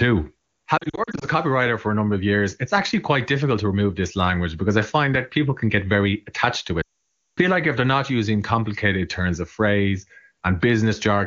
too. Having worked as a copywriter for a number of years, it's actually quite difficult to remove this language because I find that people can get very attached to it. feel like if they're not using complicated turns of phrase and business jargon